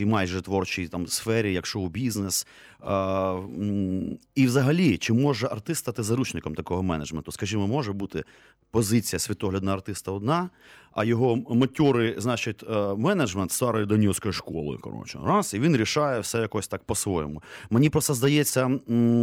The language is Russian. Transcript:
майже творчій там сфері, як шоу-бізнес. І, взагалі, чи може артист стати заручником такого менеджменту? Скажімо, може бути позиція світоглядна артиста одна а його матьори, значить, е, менеджмент старої донецької школи. Коротше, раз, і він рішає все якось так по-своєму. Мені просто здається,